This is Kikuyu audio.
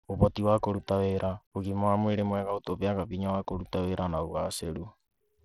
ũhoti wa kũruta wĩra: ũgima wa mwĩrĩ mwega ũtũheaga hinya wa kũruta wĩra na ũgacĩru.